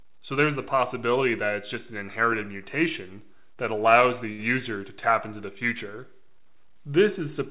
So there's the possibility that it's just an inherited mutation that allows the user to tap into the future. This is